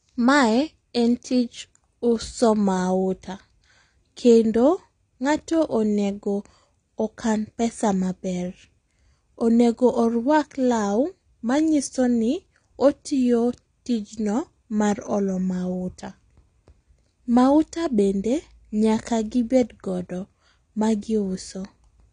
Mae en tij uso mauta. kendo ng'ato onego okan pesa maber. Onego orwak law manyiso ni otiyo tijno mar olo mauta. Mauta bende nyaka gibed godo magiuso.